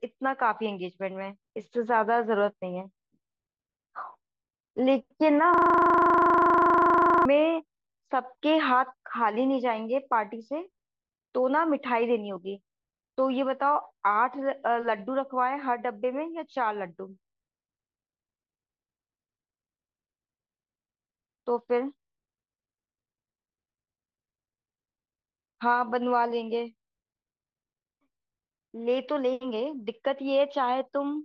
इतना काफी एंगेजमेंट में इससे ज्यादा जरूरत नहीं है लेकिन ना में सबके हाथ खाली नहीं जाएंगे पार्टी से तो ना मिठाई देनी होगी तो ये बताओ आठ ल- अ, लड्डू रखवाएं हर डब्बे में या चार लड्डू तो फिर हाँ बनवा लेंगे ले तो लेंगे दिक्कत ये है चाहे तुम